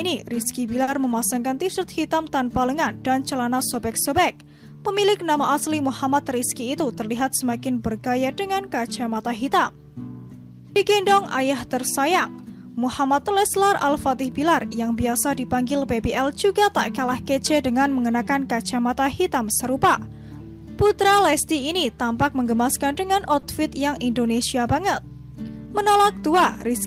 ini, Rizky Bilar memasangkan t-shirt hitam tanpa lengan dan celana sobek-sobek. Pemilik nama asli Muhammad Rizki itu terlihat semakin bergaya dengan kacamata hitam. Digendong ayah tersayang, Muhammad Leslar Al-Fatih Bilar yang biasa dipanggil BBL juga tak kalah kece dengan mengenakan kacamata hitam serupa. Putra Lesti ini tampak menggemaskan dengan outfit yang Indonesia banget. Menolak tua, Rizky